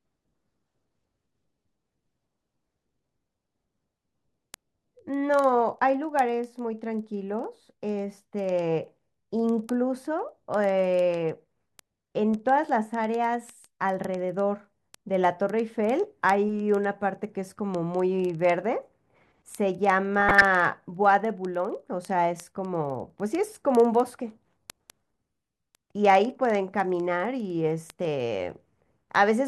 No, hay lugares muy tranquilos, este, incluso, eh, En todas las áreas alrededor de la Torre Eiffel hay una parte que es como muy verde. Se llama Bois de Boulogne, o sea, es como, pues sí, es como un bosque. Y ahí pueden caminar y este, a veces